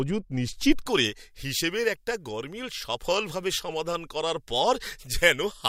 মজুত নিশ্চিত করে, হিসেবের একটা গরমিল সফলভাবে সমাধান করার পর যেন